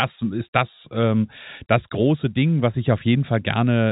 das ist das, ähm, das große Ding, was ich auf jeden Fall gerne